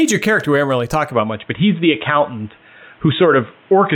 major character we haven't really talked about much, but he's the accountant who sort of